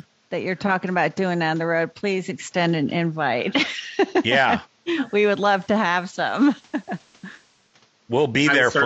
that you're talking about doing down the road, please extend an invite. Yeah. we would love to have some. we'll be I there. certainly